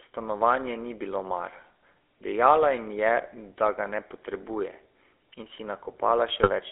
stanovanje ni bilo mar, dejala jim je, da ga ne potrebuje, in si nakopala še več